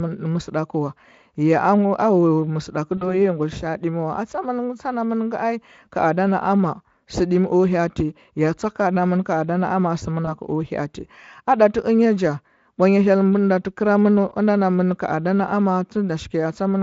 mɚn mɚsɚɗakɚwa ya a wu mɚ mɚsɚdakɚ yiya ngulishaa ɗimi wa. Atsamɚn, atsa namungɚ ai, ka ada na ama sɚ ɗimi o hyaati, ya tsa ka namɚn ka ado na ama sɚmɚnako hyati a tati ɚnya ja bwanyo hyel mɚdɚndatɚ kɚramɚnɚu, ɚnda nɚmɚn ka ada na ama tunda shike atsa namɚngɚ